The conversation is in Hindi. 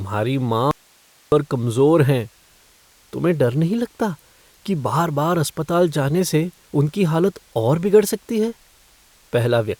तुम्हारी माँ और कमज़ोर हैं, तुम्हें डर नहीं लगता कि बार बार अस्पताल जाने से उनकी हालत और बिगड़ सकती है? पहला